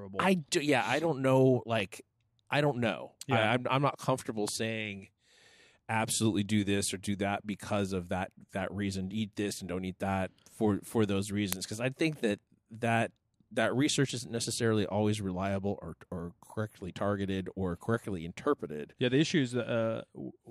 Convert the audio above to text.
I do, yeah, I don't know, like I don't know. Yeah. I, I'm, I'm not comfortable saying absolutely do this or do that because of that that reason eat this and don't eat that for for those reasons because i think that that that research isn't necessarily always reliable or, or correctly targeted or correctly interpreted yeah the issue is uh,